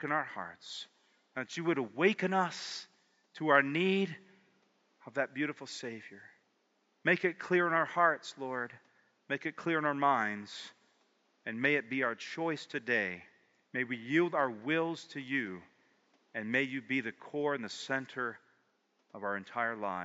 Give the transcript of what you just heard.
in our hearts, and that you would awaken us to our need of that beautiful Savior. Make it clear in our hearts, Lord. Make it clear in our minds. And may it be our choice today May we yield our wills to you, and may you be the core and the center of our entire